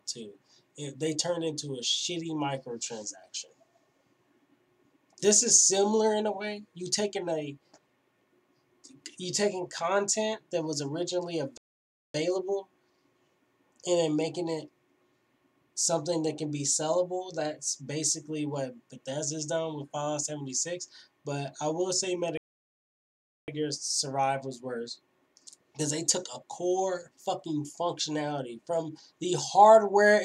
too. they turned into a shitty microtransaction. This is similar in a way. You taking a you taking content that was originally available and then making it something that can be sellable. That's basically what Bethesda's done with Fallout 76. But I will say Metagears Survive was worse because they took a core fucking functionality from the hardware